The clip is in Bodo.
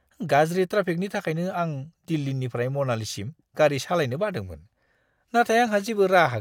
गाज्रि ट्राफिकनि थाखायनो आं दिल्लीनिफ्राय, मनालीसिम गारि सालायनो बादोंमोन, नाथाय आंहा जेबो राहा